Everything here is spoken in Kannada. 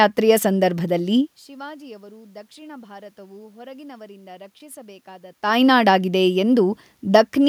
ಸಂದರ್ಭದಲ್ಲಿ, ಶಿವಾಜಿಯವರು ದಕ್ಷಿಣ ಭಾರತವು ಹೊರಗಿನವರಿಂದ ರಕ್ಷಿಸಬೇಕಾದ ತಾಯ್ನಾಡಾಗಿದೆ ಎಂದು ದಖ್ನಿ